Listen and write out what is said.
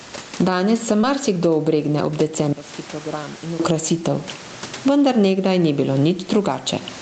Danes se marsikdo obregne ob decembrski program in okrasitev, vendar nekdaj ni bilo nič drugače.